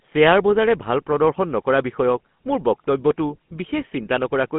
share বজাৰে ভাল প্ৰদৰ্শন নকৰা বিষয়ক মোৰ বক্তব্যটো বিশেষ চিন্তা নকৰাকৈ